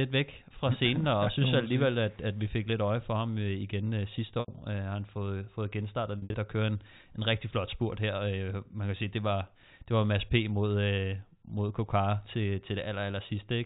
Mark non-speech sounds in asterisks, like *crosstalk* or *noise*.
lidt væk fra scenen, og *laughs* synes alligevel, at, at vi fik lidt øje for ham øh, igen øh, sidste år. Øh, har han fået, fået genstartet lidt og kørt en, en rigtig flot spurt her. Øh, man kan sige, det var, det var Mads P. mod, øh, mod Kokar til, til det aller, aller sidste,